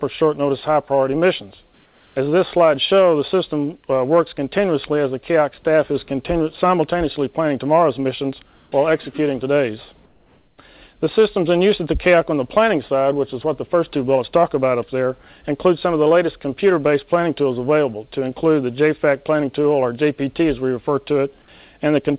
or short notice high priority missions. As this slide shows, the system uh, works continuously as the CAOC staff is simultaneously planning tomorrow's missions while executing today's. The systems in use at the CAOC on the planning side, which is what the first two bullets talk about up there, include some of the latest computer-based planning tools available, to include the JFAC planning tool, or JPT as we refer to it, and the